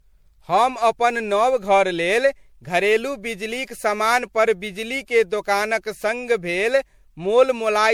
हम अपन नव घर लेल घरेलू बिजलीक समान पर बिजली के दोकानक सङ्ग भेल मोलमोलाइ